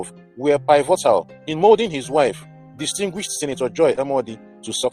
were pivotal in molding his wife, distinguished Senator Joy Emodi, to